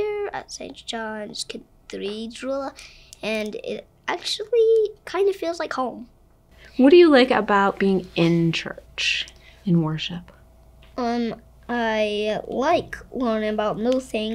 at St. John's Cathedral, and it actually kind of feels like home. What do you like about being in church in worship? Um, I like learning about new things,